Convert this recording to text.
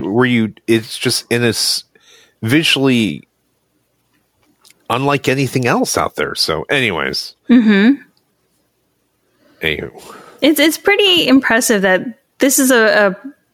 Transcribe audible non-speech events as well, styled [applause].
[laughs] where you. It's just in a visually unlike anything else out there. So, anyways. Mm-hmm. Anywho. It's it's pretty impressive that this is a, a